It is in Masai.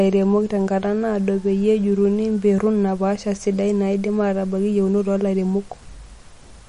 ilairemok tenkata naado peyie ejuruni mbekun napaasha sidain naidim ataabaiki yieunot oolairemok.